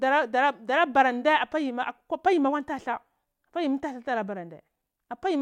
dara bura ndehh apa yimi akwa ntaldlah apa yimi ntala tudara buran deh akpa yimi